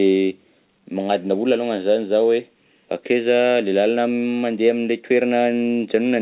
magnadina olona alongany zany zaho hoe akeza le lalàna m- mandeha am'le toerana nijanonanay,